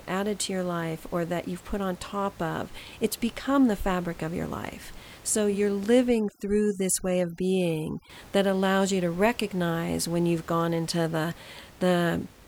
added to your life or that you've put on top of. It's become the fabric of your life. So you're living through this way of being that allows you to recognize when you've gone into the, the,